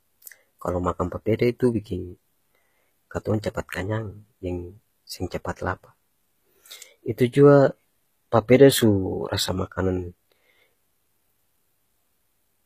kalo makang papeda itu biking katong capat kanyang deng seng capat lapar itu jua papeda su rasa makanan